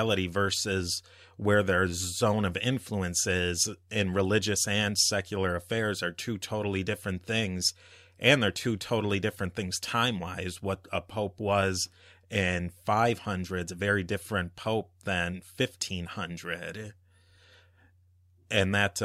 versus where their zone of influence is in religious and secular affairs are two totally different things and they're two totally different things time wise what a pope was in 500s a very different pope than 1500 and that